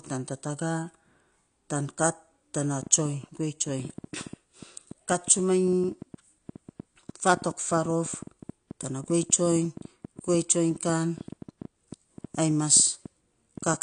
tan tataga tan kat tana tsoiny, guei tsoiny kat tsumanyi fatok farof tana guei tsoiny, guei tsoiny kan ai mas